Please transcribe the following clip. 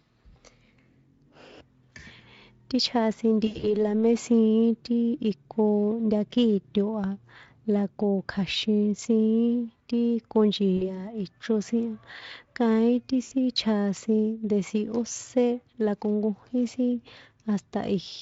Ti chjasin ntihi la mé siín ti ikoooo ntakíto a, la ko kja̱xin siín ti konchia̱ ichro sin kaín ti sin chjasin ndesi ósé la ko nkojín sin hasta ijie